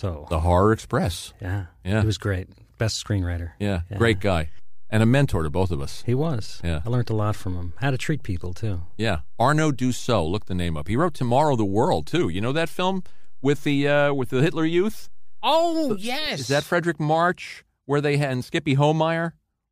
d'Usseau, The Horror Express. Yeah, yeah, he was great, best screenwriter. Yeah, yeah, great guy, and a mentor to both of us. He was. Yeah, I learned a lot from him. How to treat people too. Yeah, Arnaud d'Usseau. Look the name up. He wrote Tomorrow the World too. You know that film with the uh, with the Hitler Youth. Oh the, yes, is that Fredric March where they had, and Skippy Homeier